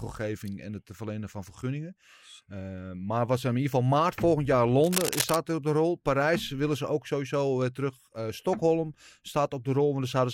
regelgeving en het verlenen van vergunningen. Eh, maar wat ze in ieder geval maart volgend jaar Londen staat er op de rol. Parijs willen ze ook sowieso weer eh, terug. Stockholm staat op de rol, want daar zouden